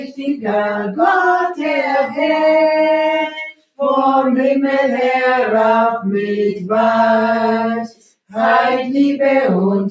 mächtiger Gott, er herrscht